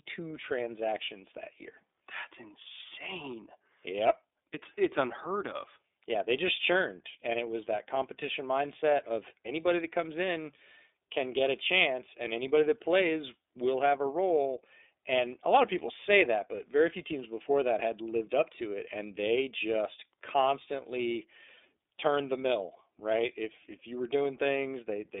transactions that year. That's insane. Yep. It's it's unheard of. Yeah, they just churned. And it was that competition mindset of anybody that comes in can get a chance, and anybody that plays will have a role. And a lot of people say that, but very few teams before that had lived up to it. And they just constantly turned the mill, right? If if you were doing things, they they